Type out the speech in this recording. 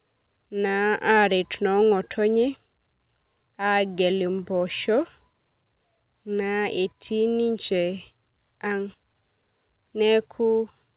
aret nongotonye agel mpoosho etii ninche aang neaku